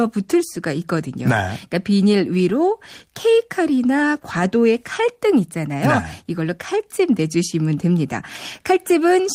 눌러붙을 수가 있거든요. 네. 그러니까 비닐 위로 케이칼이나 과도의 칼등 있잖아요. 네. 이걸로 칼집 내주시면 됩니다. 칼집은